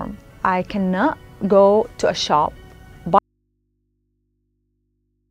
I cannot go to a shop, buy